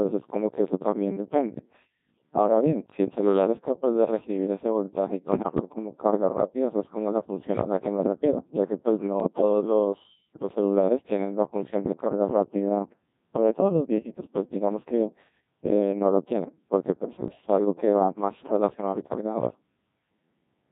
entonces como que eso también depende. Ahora bien, si el celular es capaz de recibir ese voltaje y tomarlo como carga rápida, esa es como la función a la que me refiero, ya que pues no todos los, los celulares tienen la función de carga rápida, sobre todo los viejitos, pues digamos que eh, no lo tienen, porque pues es algo que va más relacionado al cargador.